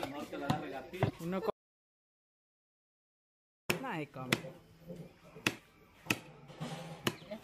mejor que la larga cidro. Y no come No hay como. Esto